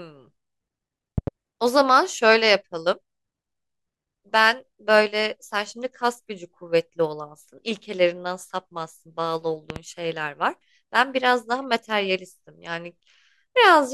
Hmm. O zaman şöyle yapalım. Ben böyle sen şimdi kas gücü kuvvetli olansın. ilkelerinden sapmazsın. Bağlı olduğun şeyler var. Ben biraz daha materyalistim. Yani birazcık